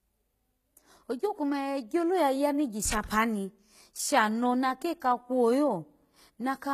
ogyo koma gyelo ya yani gishapa ni shano nake kakwo yo naka